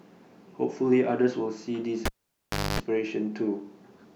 hopefully others will see this inspiration too